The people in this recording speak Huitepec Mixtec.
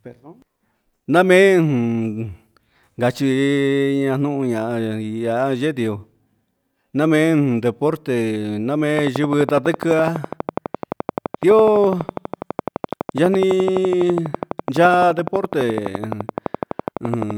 Na mee juun gachi ñaian nuun ña yedio namee deporte namee yivɨ nda siqui yoo yeni yaa deporte ujun